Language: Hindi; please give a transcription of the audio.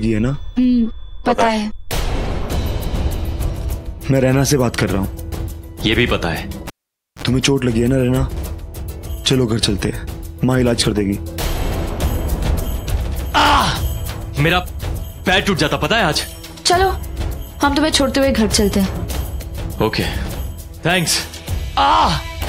लगी है ना पता, हम्म, पता है मैं रैना से बात कर रहा हूँ ये भी पता है तुम्हें चोट लगी है ना रैना चलो घर चलते हैं माँ इलाज कर देगी मेरा पैर टूट जाता पता है आज चलो हम तुम्हें छोड़ते हुए घर चलते हैं ओके थैंक्स आ